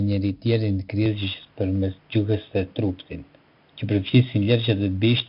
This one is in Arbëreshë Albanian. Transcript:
njëri-tjetrin kryesisht përmes gjuhës së trupit, që përfshin lëvizjet e